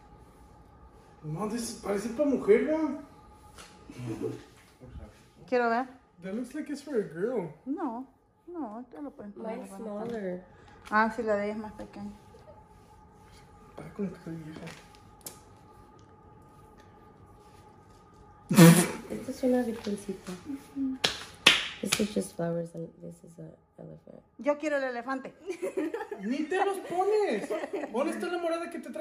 No, parece para mujer, ¿no? Quiero ver. That looks like it's for a girl. No, no, te lo pueden poner. Mine's smaller. Ah, sí, la de ella es más pequeña. Está con Esta es una virgencita. This is just flowers and this is an elephant. Yo quiero el elefante. Ni te los pones. ¿Dónde está la morada que te